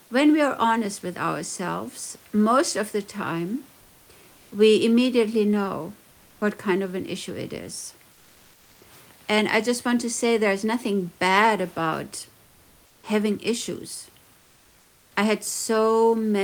When we are honest with ourselves, most of the time, we immediately know what kind of an issue it is. And I just want to say there's nothing bad about having issues. I had so many